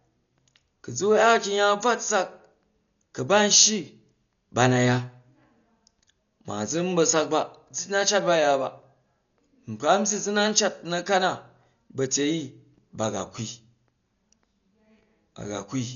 ku zu ya kyang ya u bvwat sak ku ba nshyi ba na ya, ma zu nba̱ sak ba, zu na cat ba yaba nkpa n byyi zu na ncat na̱kan na ba̱ tyei i ba ga kwui, a̱ ga kwui